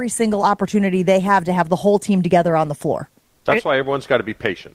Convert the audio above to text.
single opportunity they have to have the whole team together on the floor. That's it, why everyone's got to be patient.